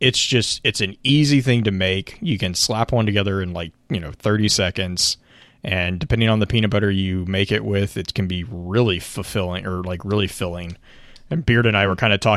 it's just it's an easy thing to make. You can slap one together in like you know thirty seconds, and depending on the peanut butter you make it with, it can be really fulfilling or like really filling. And Beard and I were kind of talking